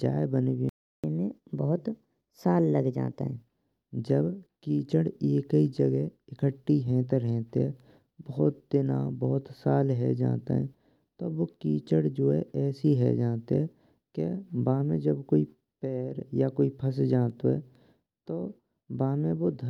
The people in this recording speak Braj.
जाये बंवे में बहुत साल लग जातेये। जब कीचड़ एकेये जगह एकठधी हैंट रहन्तेये बहुत दिना बहुत साल है जातेये तो बु कीचड़ जो है अैसी है जन्ते। के बामे जब कोइ पैर या कोइ फँस जांतुये तो बु बामे फंसात